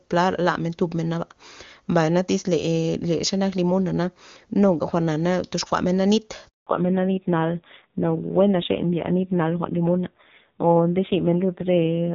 plara lamen tub men naba, mbay na tyz le xe nak limona nuga jwa'na tyoxkua mena nit toxkumena nit nal nawue naxe ndye nit nal jwa'n limona o ndexumen lud re-